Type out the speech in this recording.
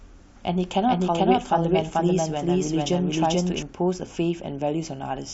and he cannot tolerate fundamentalists when A religion tries to impose A faith and values on others